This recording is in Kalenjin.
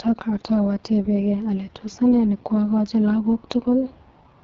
atau atebegei ale tos ane nekwokoji lakok tugul.